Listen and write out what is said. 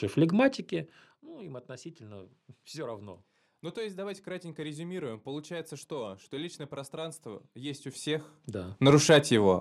Флегматики, ну, им относительно все равно. Ну, то есть, давайте кратенько резюмируем. Получается что? Что личное пространство есть у всех, да. нарушать его,